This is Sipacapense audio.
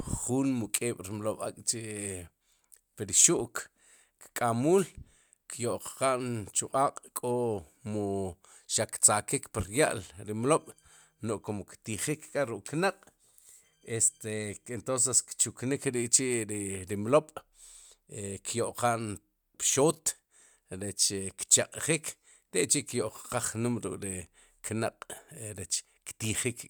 juun mu k'eeb'rmlob'ak' chi'pri xu'k, kk'amul kyo'qan chu q'aq' kó mu xaq ktzakik pu rya'l ri mlob' no'j kum ktijik k'a ruk'knaq' este entonces kchuknik ri chi' ri mlob' e kyo'qan pxoot rech kcheq'jik teck'chi' kyo'q qaaj jnum ruk'ri knaq' rech ktijik